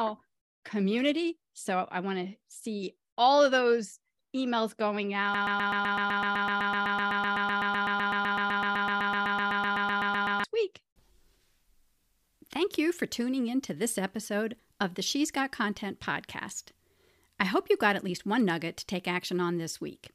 community so I want to see all of those emails going out week. Thank you for tuning in to this episode of the She's Got Content podcast. I hope you got at least one nugget to take action on this week.